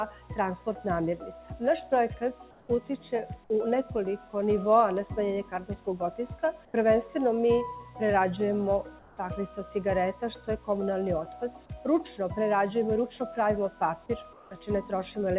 transport namirnica. Naš projekat utiče u nekoliko nivoa na smanjenje karbonskog otiska. Prvenstveno mi prerađujemo paklice od cigareta, što je komunalni otpad. Ručno prerađujemo i ručno pravimo papir znači ne trošimo